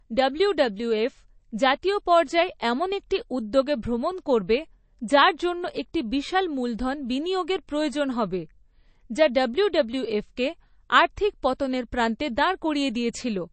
WWF জাতীয় পর্যায়ে এমন একটি উদ্যোগে ভ্রমণ করবে যার জন্য একটি বিশাল মূলধন বিনিয়োগের প্রয়োজন হবে, যা ডাব্লুডাব্লুএফকে আর্থিক পতনের প্রান্তে দাঁড় করিয়ে দিয়েছিল।